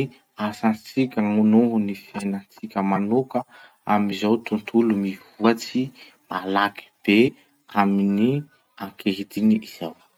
asantsika noho ny fiainantsika manoka amy zao tontolo mivoatsy malaky be amin'ny ankehitriny izao?